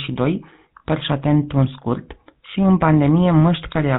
m, păr șaten tuns scurt și în pandemie măști care îi